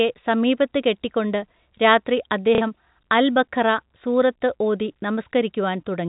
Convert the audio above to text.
സമീപത്ത് കെട്ടിക്കൊണ്ട് രാത്രി അദ്ദേഹം അൽബഖറ സൂറത്തു ഓതി നമസ്കരിക്കുവാൻ തുടങ്ങി.